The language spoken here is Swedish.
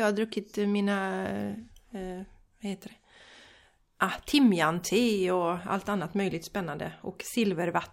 Jag har druckit mina, eh, vad heter det, ah, timjan-te och allt annat möjligt spännande. Och silvervatten